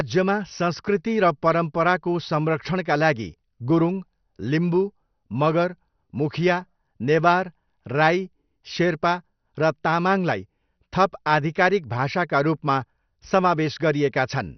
राज्यमा संस्कृति र परम्पराको संरक्षणका लागि गुरुङ, लिम्बू, मगर, मुखिया, नेवार, राई, शेर्पा र तामाङलाई थप आधिकारिक भाषाका रूपमा समावेश गरिएका छन्।